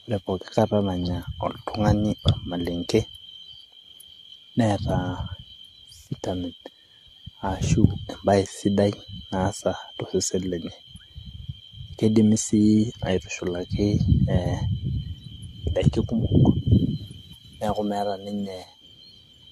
poki kata nanya oltung`ani olmalenke neeta sii vitamin ashu embae sidai naasa to sesen lenye. Keidimi sii aitushulaki in`daiki kumok niaku meeta ninye